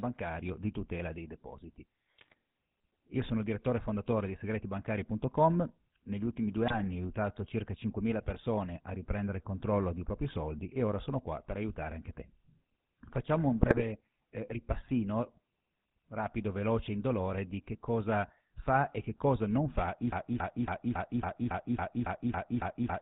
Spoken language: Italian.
intrabancario di tutela dei depositi. Io sono il direttore fondatore di segretibancari.com, negli ultimi due anni ho aiutato circa 5.000 persone a riprendere il controllo dei propri soldi e ora sono qua per aiutare anche te. Facciamo un breve eh, ripassino rapido, veloce, indolore di che cosa fa e che cosa non fa il